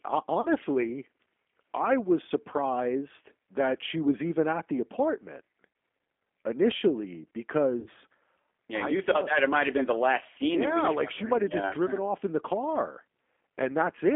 uh, honestly, I was surprised that she was even at the apartment initially because yeah, you thought, thought, that it might have been the last scene. Yeah, like she might have just driven off in the car, and that's